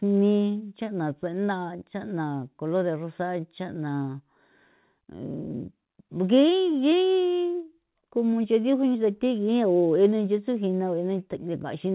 sini, cha'na tsena, cha'na color de rosa, cha'na gi gi como nche dioju se thigin o ene nchesujina o ene the'nge ngaxina